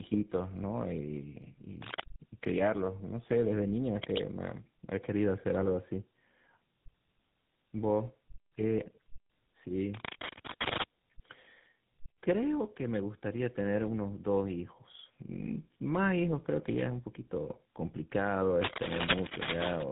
hijitos, ¿no? Y, y- y criarlos, no sé, desde niño es que me ha- he querido hacer algo así. Vos, eh, sí, creo que me gustaría tener unos dos hijos. Mm, Más hijos creo que ya es un poquito complicado, es tener mucho ya,